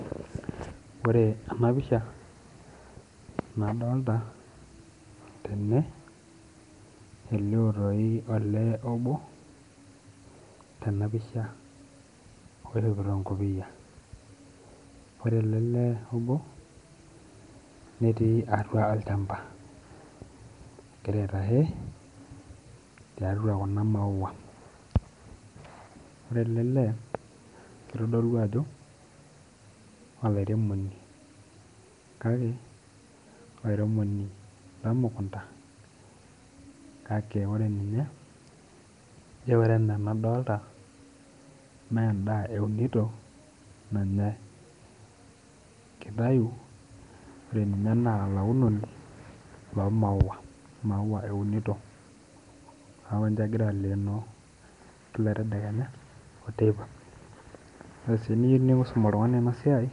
Ore ena pisha nadolta tene elio toi olee obo tena pisha oishopitoo enkopiyia ore ele lee obo netii atua olchamba egira aitahe tiatua kuna maua ore ele lee kitodolu ajo olairemoni kake olairemoni lemukunta kake ore ninye ijo ore enaa enadolta mendaa eunito nanyae kitayu ore ninye naa olaunoni lomaua imaua eunito niaku ninche egira alenoo kila tedekenya oteipa ore sii eniyieu niisum oltung'ani ena siai